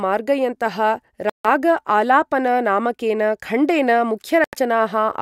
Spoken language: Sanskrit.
मार्गयन्तः राग आलापन नामकेन खण्डेन मुख्यरचनाः